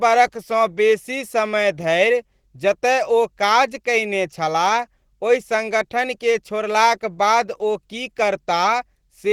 बरखसँ बेसी समय धरि जतय ओ काज कयने छलाह ओहि सङ्गठनकेँ छोड़लाक बाद ओ की करताह से